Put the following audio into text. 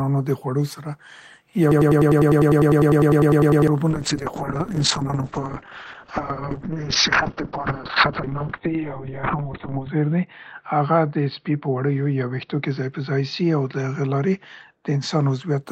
د خوړو سره یو میکروبونه څې د خوړه انسانانو ا ا صحت د پاره خطرناک دي او یا هم ورته مضر دي، هغه د سپي د وړیو یا ويښتو کې ځای په ځای سي او د هغې لارې د انسان عضویت